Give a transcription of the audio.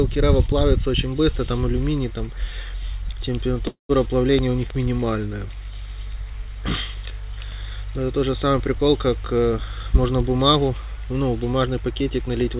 рава плавятся очень быстро, там алюминий, там температура плавления у них минимальная. Но это тот же самый прикол, как э, можно бумагу ну, в бумажный пакетик налить